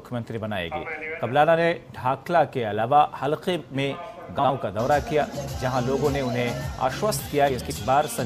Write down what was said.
मुख्यमंत्री बनाएगी कबलाना ने ढाकला के अलावा हलके में गांव का दौरा किया जहां लोगों ने उन्हें आश्वस्त किया कि इस बार